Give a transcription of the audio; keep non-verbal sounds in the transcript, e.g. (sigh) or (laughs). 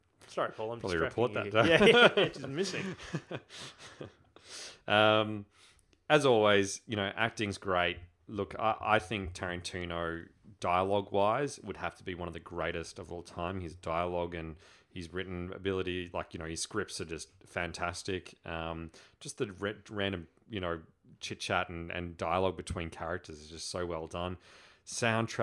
Sorry, Paul. I'm probably report that. Yeah, it (laughs) is missing. (laughs) um, as always, you know, acting's great. Look, I, I think Tarantino, dialogue wise, would have to be one of the greatest of all time. His dialogue and his written ability, like you know, his scripts are just fantastic. Um, just the re- random, you know, chit chat and, and dialogue between characters is just so well done soundtrack